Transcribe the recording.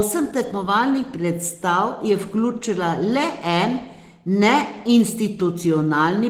osem tekmovalnih predstav je vključila le en neinstitucionalni